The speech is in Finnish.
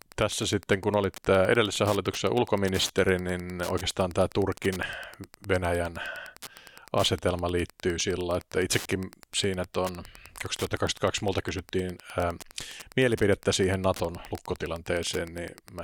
Tässä sitten, kun olit äh, edellisessä hallituksessa ulkoministeri, niin oikeastaan tämä Turkin Venäjän asetelma liittyy sillä, että itsekin siinä on 2022 multa kysyttiin ää, äh, mielipidettä siihen Naton lukkotilanteeseen, niin mä